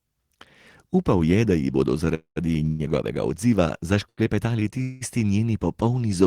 Upal je, da ji bodo zaradi njegovega odziva zašklepetali tisti njeni popolni